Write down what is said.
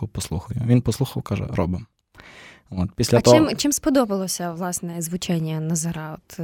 послухаю. Він послухав, каже, робимо. От, після а того... чим чим сподобалося власне звучання Назара? От,